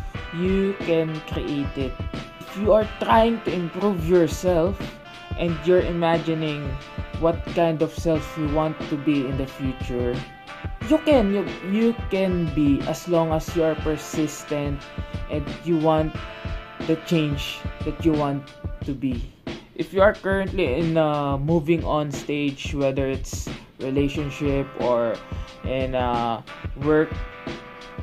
you can create it. If you are trying to improve yourself and you're imagining what kind of self you want to be in the future, you can you, you can be as long as you are persistent and you want the change that you want to be if you are currently in a uh, moving on stage whether it's relationship or in uh, work